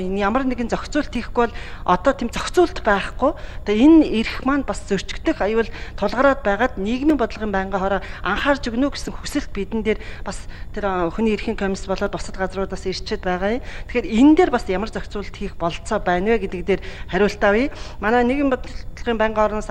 ямар нэгэн зохицуулт хийхгүй бол одоо тийм зохицуулт байхгүй. Тэгээ энэ эрх маань бас зөрчигдөх аюул тулгараад байгаад нийгмийн бодлогын байнгын хороо анхаарч өгнө гэсэн хүсэлт бидэн дээр бас тэр хүний эрхийн комисс болоод бусад газруудаас ирчээд байгаа юм. Тэгэхээр энэ дээр бас ямар зохицуулт хийх болцоо байна вэ гэдэг дээр хариулт авъя. Манай нийгмийн бодлогын байнгын хороноос